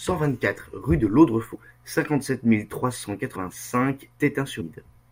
cent vingt-quatre rue de Laudrefang, cinquante-sept mille trois cent quatre-vingt-cinq Teting-sur-Nied